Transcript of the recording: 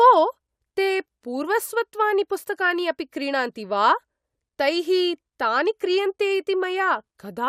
ते पूर्वस्वत्वानि पुस्तकानि अपि क्रीणन्ति वा? तैः तानि क्रीयन्ते इति मया कदापि